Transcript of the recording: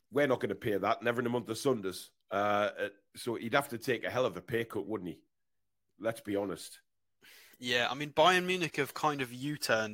we're not going to pay that. Never in a month of Sundays. Uh, uh, so he'd have to take a hell of a pay cut, wouldn't he? Let's be honest. Yeah, I mean Bayern Munich have kind of U-turned